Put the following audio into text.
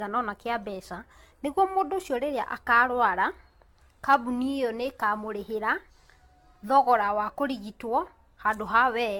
ũna kĩa mbeca nĩgũo mũndũ ũcio rĩrĩa akarũara kambũnĩ ĩyo nĩikamũrĩhĩra thogora wa kũrigitũo handũ ha we